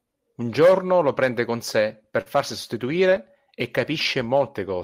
Un giorno lo prende con se per farsi sostituire, e capisce molte